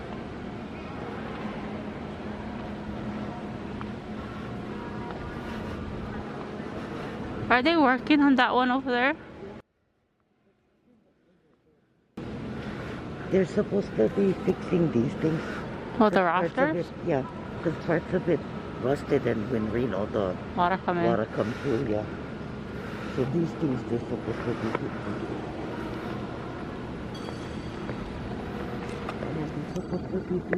Are they working on that one over there? They're supposed to be fixing these things. Well, oh, the rafters? It, yeah, because parts of it rusted and when rain or the water come, water come through, yeah. So these things they're supposed to be fixing.